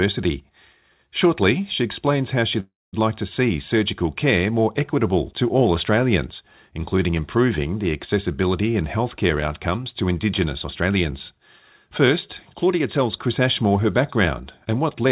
University. Shortly, she explains how she'd like to see surgical care more equitable to all Australians, including improving the accessibility and healthcare outcomes to Indigenous Australians. First, Claudia tells Chris Ashmore her background and what led